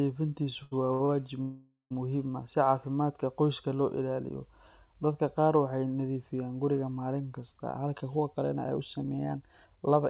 nadiifintiisu waa waajib muhiim ah si caafimaadka qoyska loo ilaaliyo. Dadka qaar waxay nadiifiyaan guriga maalin kasta, halka kuwa kalena ay u sameeyaan laba